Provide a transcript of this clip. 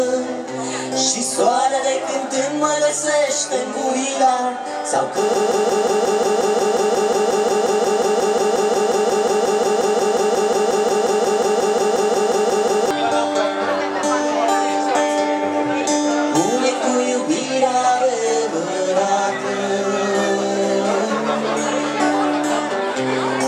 Și soarele cântând mă găsește în guila Sau căut